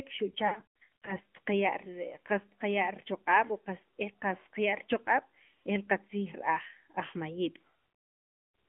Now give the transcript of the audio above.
xu' chan qast qast qaya' richoq'ab' e qas qaya' richoq'ab' el qatziij ra'aj aj mayiib'.